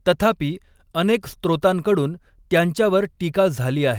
तथापि, अनेक स्त्रोतांकडून त्यांच्यावर टीका झाली आहे.